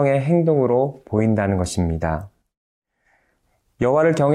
행동으로 보인다는 것입니다. 여호와를